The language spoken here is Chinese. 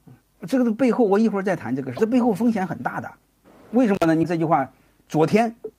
这个的背后，我一会儿再谈这个事。这背后风险很大的，为什呢？你这句话，昨天